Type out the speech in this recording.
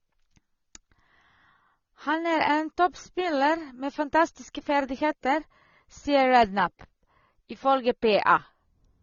Han er en toppspiller med fantastiske ferdigheter, sier Redknapp, ifølge PA.